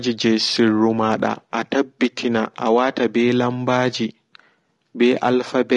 salula mada koɓo adinga laarugo allua konfuta mada ko tivi mada do neɓa